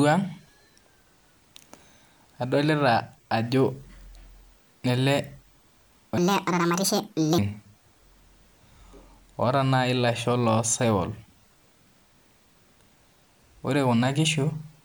aang na adolta ajo lele olee otaramatishe oleng oota nai lasho losaiwal ore kuna kishu